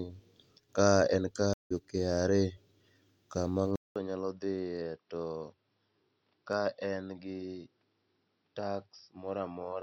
ka en kar jo KRA kama ng'ato nyalo dhiye to, ka en gi tax mora mora